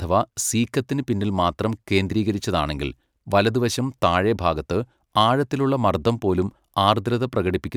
അഥവാ സീക്കത്തിന് പിന്നിൽ മാത്രം കേന്ദ്രീകരിച്ചതാണെങ്കിൽ, വലതുവശം താഴെ ഭാഗത്ത് ആഴത്തിലുള്ള മർദ്ദം പോലും ആർദ്രത പ്രകടിപ്പിക്കുന്നതിൽ